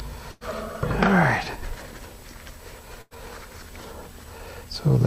So